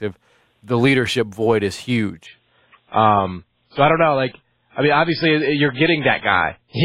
The leadership void is huge. Um, so I don't know, like I mean, obviously uh, you're getting that guy, you